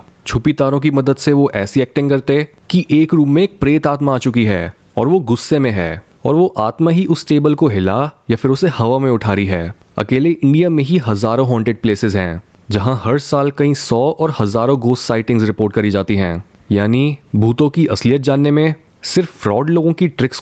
छुपी तारों की मदद से वो ऐसी एक्टिंग करते कि एक रूम में एक प्रेत आत्मा आ चुकी है और वो गुस्से में है और वो आत्मा ही उस टेबल को हिला या फिर उसे हवा में उठा रही है अकेले इंडिया में ही हज़ारों हॉन्टेड प्लेसेस हैं जहां हर साल कई सौ और हज़ारों गोस्ट साइटिंग्स रिपोर्ट करी जाती हैं यानी भूतों की असलियत जानने में सिर्फ फ्रॉड लोगों की ट्रिक्स